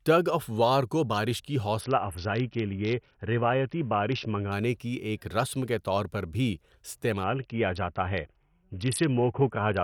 tug of war کو بارش کی حوصلہ افزائی کے لیے روایتی بارش منگانے کی ایک رسم کے طور پر بھی استعمال کیا جاتا ہے، جسے مو کھو کہا